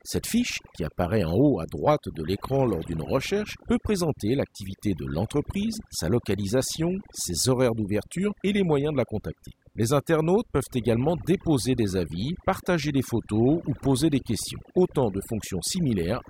Cette fiche, qui apparaît en haut à droite de l'écran lors d'une recherche, peut présenter l'activité de l'entreprise, sa localisation, ses horaires d'ouverture et les moyens de la contacter. Les internautes peuvent également déposer des avis, partager des photos ou poser des questions. Autant de fonctions similaires